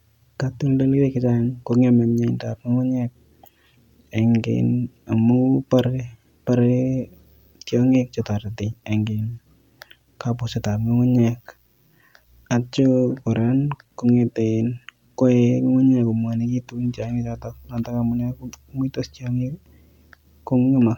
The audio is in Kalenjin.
Katoldolwek chechang kongeme miendab ngunguyek eng kee amun barei barei tiongik che toreti eng kapusetab ngungunyek, atyo kora koyae ngungunyek ko ngwanikitu eng tiongik choto amune komweitos tiongik ko ngemaksei